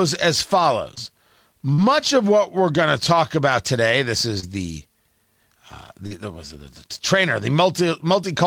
as follows much of what we're going to talk about today, this is the uh, the, the, was it, the, trainer, the multi, multicultural